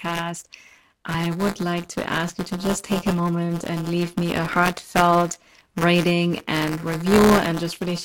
podcast, I would like to ask you to just take a moment and leave me a heartfelt rating and review and just really